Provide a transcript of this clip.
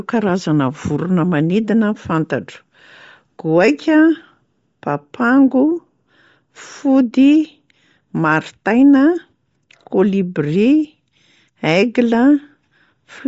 karazana vorona manidina fantatro: goaika, papango, fody, maritaina, kôlibria, aigle,